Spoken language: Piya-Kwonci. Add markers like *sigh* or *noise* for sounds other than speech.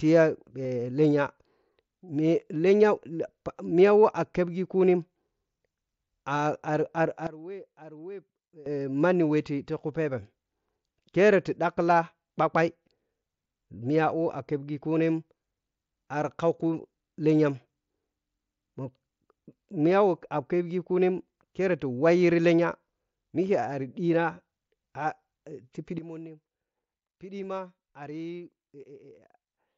tiya lenya le lenya *hesitation* miy we a keppghhikuni a arar ararwe *hesitation* manni wɛ titi ku ɓhebheu kiti ɗakklina ɗaghai miwa wɛ akepphikuni ar kauku lenyam mi miya wo a keppghi kuni kiki ti wayiri lenya mike ar ɗhi *hesitation* ti phiɗi mhonni phiɗima aryi. *hesitation*